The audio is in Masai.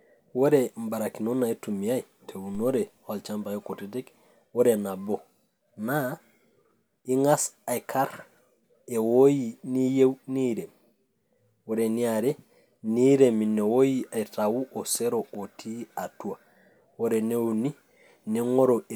ore ibarakinot naitumiyai tiatua ichambai kutittik ore nabo naa ing'as aikar eweji niyieu nirem, ore eniare nirem ineweji atau osero otii atua, ore ene uni ning'oru